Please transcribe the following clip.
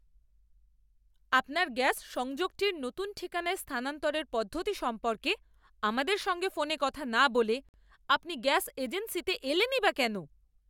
আপনার গ্যাস সংযোগটি নতুন ঠিকানায় স্থানান্তরের পদ্ধতি সম্পর্কে আমাদের সঙ্গে ফোনে কথা না বলে আপনি গ্যাস এজেন্সিতে এলেনই বা কেন?